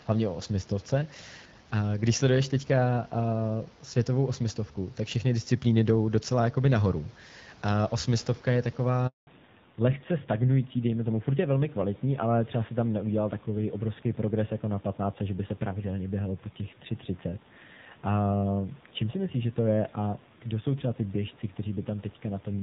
hlavně o osmistovce. A když sleduješ teďka eh, světovou osmistovku, tak všechny disciplíny jdou docela jakoby nahoru. A osmistovka je taková lehce stagnující, dejme tomu, furt je velmi kvalitní, ale třeba se tam neudělal takový obrovský progres jako na 15, že by se pravidelně běhalo po těch 3.30. A čím si myslíš, že to je a kdo jsou třeba ty běžci, kteří by tam teďka na to